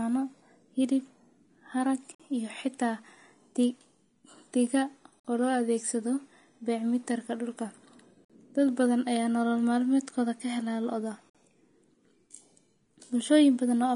cano hilib harag iyo xita diga oo lo adegsado bacriminta dhulka. Dad badhan aa nolol malmedkoda kahelan lo'da , bulshoyin badha